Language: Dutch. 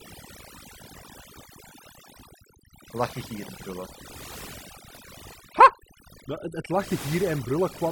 lachen, hier brullen. Ha! het, het lachen, hier en brullen kwam